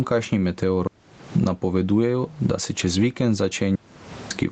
Tamkajšnji meteorologi napovedujejo, da se čez vikend začenja vročinski